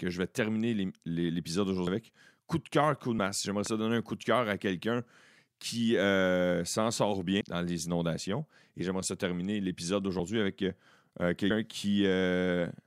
que je vais terminer l'épisode d'aujourd'hui avec. Coup de cœur, coup de masse. J'aimerais ça donner un coup de cœur à quelqu'un qui euh, s'en sort bien dans les inondations. Et j'aimerais ça terminer l'épisode d'aujourd'hui avec euh, quelqu'un qui